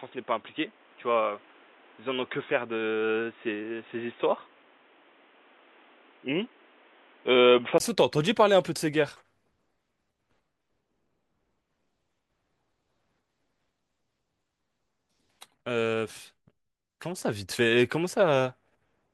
France n'est pas impliquée. Tu vois, ils en ont que faire de ces, ces histoires. Hum. Euh, Faso, t'as entendu parler un peu de ces guerres? Euh, pff, comment ça, vite fait? Comment ça,